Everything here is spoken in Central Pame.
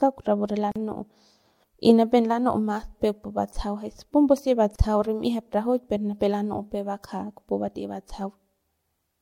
kauk rapu re lanu'ut y nipem lanu'u mas peuk pu batsajau pumbu si batsajau rim'iejep rajuik per nipep lanu'u peuk bakja kupu bat'ey batsajau.